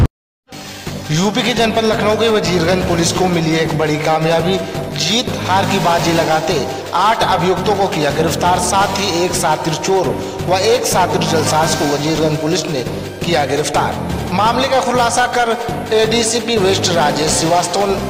UP के जनपद लखनऊ के वजीरगंज पुलिस को मिली एक बड़ी कामयाबी जीत हार की बाजी लगाते आठ अभियुक्तों को किया गिरफ्तार साथ ही एक सातिर चोर व एक सातिर जलसाज को वजीरगंज पुलिस ने किया गिरफ्तार मामले का खुलासा कर एडीसीपी वेस्ट राजेश श्रीवास्तव